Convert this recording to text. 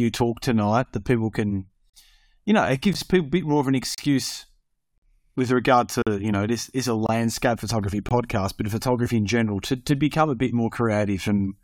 you talk tonight that people can you know it gives people a bit more of an excuse with regard to you know this is a landscape photography podcast, but photography in general to to become a bit more creative and